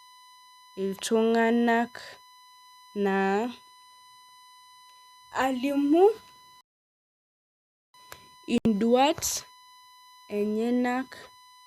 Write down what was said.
iltung'anak naa alimu induat enyenak